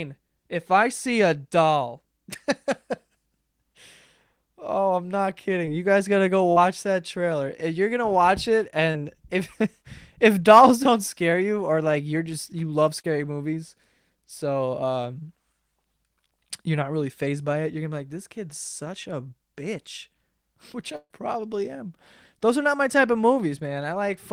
If I see a doll. oh, I'm not kidding. You guys got to go watch that trailer. You're going to watch it and if if dolls don't scare you or like you're just you love scary movies. So, um you're not really fazed by it, you're gonna be like, this kid's such a bitch, which I probably am. Those are not my type of movies, man. I like